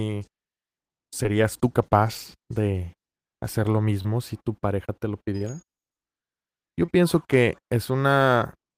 Y serías tú capaz de hacer lo mismo si tu pareja te lo pidiera? Yo pienso que es una